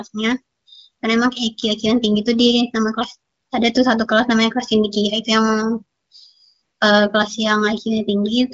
kelasnya. Karena emang IQ IQ yang tinggi itu di nama kelas ada tuh satu kelas namanya kelas cendekia itu yang eh, kelas yang IQ-nya tinggi